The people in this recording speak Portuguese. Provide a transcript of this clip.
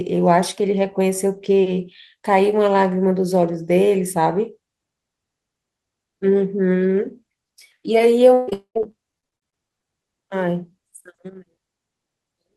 eu acho que ele reconheceu que caiu uma lágrima dos olhos dele, sabe? Uhum. E aí eu, eu, ai, meu